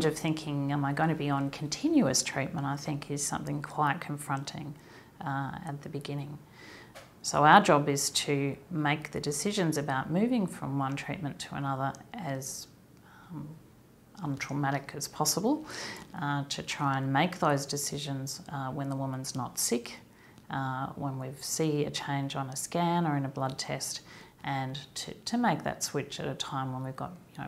of thinking, am I going to be on continuous treatment, I think is something quite confronting uh, at the beginning. So our job is to make the decisions about moving from one treatment to another as um, untraumatic as possible, uh, to try and make those decisions uh, when the woman's not sick uh, when we see a change on a scan or in a blood test and to, to make that switch at a time when we've got you know,